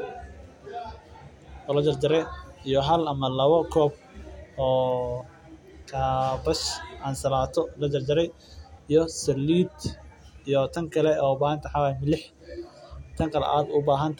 jarjara ama laba koob oo ansalaata iyo saliid